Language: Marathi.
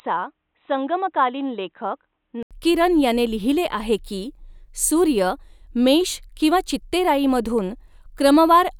संगमकालीन लेखक नक्कीरन याने लिहिले आहे की, सूर्य मेष किंवा चित्तेराईमधून क्रमवार